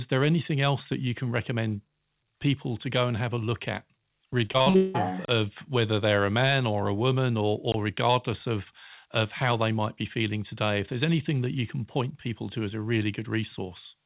there anything else that you can recommend people to go and have a look at, regardless yeah. of, of whether they're a man or a woman, or, or regardless of, of how they might be feeling today? If there's anything that you can point people to as a really good resource?